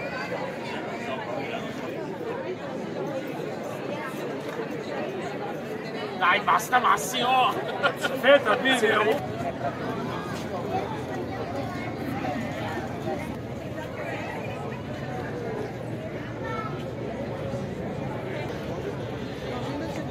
dai basta Massimo! Aspetta, video!